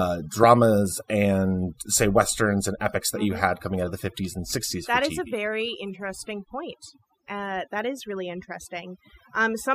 uh, dramas and say westerns and epics that you mm-hmm. had coming out of the 50s and 60s. That is a very interesting point. Uh, that is really interesting. Um,